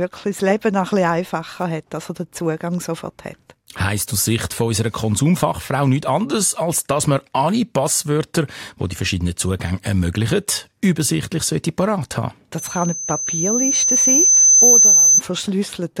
wirklich das Leben noch ein bisschen einfacher hat, dass also er den Zugang sofort hat heißt aus Sicht von unserer Konsumfachfrau nichts anderes, als dass man alle Passwörter, wo die, die verschiedenen Zugänge ermöglichen, übersichtlich sollte parat haben. Das kann eine Papierliste sein oder auch ein verschlüsselter